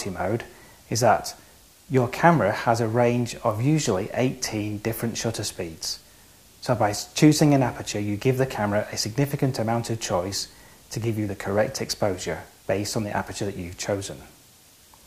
mode is that your camera has a range of usually 18 different shutter speeds so by choosing an aperture, you give the camera a significant amount of choice to give you the correct exposure based on the aperture that you've chosen.